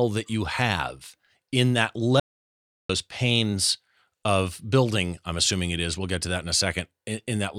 that you have in that left those panes of building, I'm assuming it is. We'll get to that in a second. In, in, that